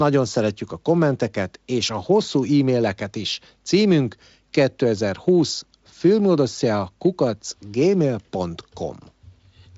nagyon szeretjük a kommenteket és a hosszú e-maileket is. Címünk 2020 filmodosszia kukac gmail.com